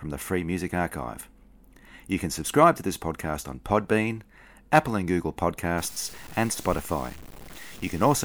from the Free Music Archive. You can subscribe to this podcast on Podbean, Apple and Google Podcasts, and Spotify. You can also